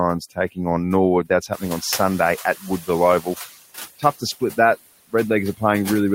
Torrens taking on Norwood. That's happening on Sunday at Woodville Oval. Tough to split that. Redlegs are playing really,